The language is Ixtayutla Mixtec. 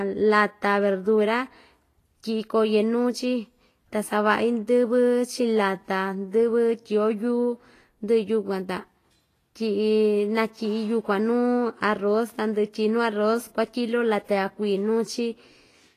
lata verdura tyiꞌi koye nuu‑chi ta savaꞌi ndɨvɨ chiꞌin lata ndɨvɨ tyiꞌyo yuu ndɨꞌɨ yukuan ta tyiꞌi natyi'i yukuan nuu arroz nandɨꞌɨ tyiꞌi nuu arroz kuatyiꞌi loꞌo lata yaꞌa kui nuu‑chi